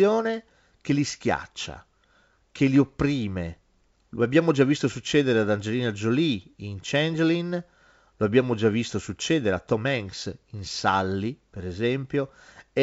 che li schiaccia, che li opprime. Lo abbiamo già visto succedere ad Angelina Jolie in Changeling, lo abbiamo già visto succedere a Tom Hanks in Sally, per esempio,